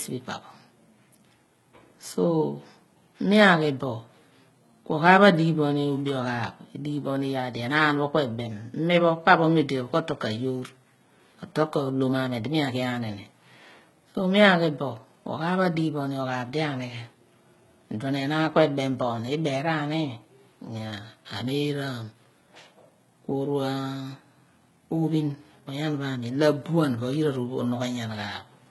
esi pho ipa pho so mi aghi bo ku oghaaph pho adighi bo ni oobi aghaaph, edighi bo ni iyaar di enaan pho ku ebem mi pho, ipa pho mi odi ghan bo kl toka yoor, otoka ohlom ami di mi aghi aani ni ku mi agh. Bo ku oghaaph pho adighi bo ni oghaaph di anighi iduon enaan pho ku ebem bo ni ibeeraan ni imi ku mi aameeraam, oru ophin onyani pho aami ilo abuab ro nughe gan ghan bo.